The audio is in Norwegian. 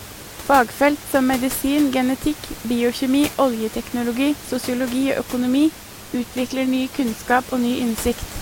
Fagfelt som medisin, genetikk , biokjemi< fp>, oljeteknologi , sosiologi og økonomi utvikler ny kunnskap og ny innsikt.